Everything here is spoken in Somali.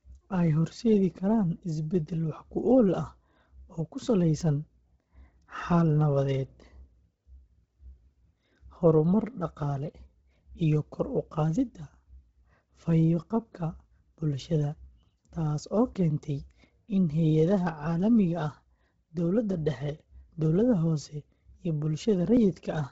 ay horseedi karaan isbeddel wax ku ool ah oo ku saleysan xal nabadeed, horumar dhaqaale, iyo kor u qaadidda fayo-qabka bulshada, taasoo keentay in hay’adaha caalamiga ah, dowladda dhexe, dawladaha hoose, iyo bulshada rayidka